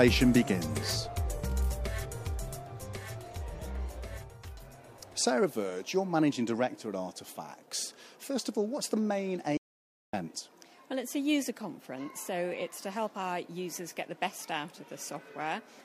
begins. Sarah Verge, you're Managing Director at Artifax. First of all, what's the main aim event? Well, it's a user conference, so it's to help our users get the best out of the software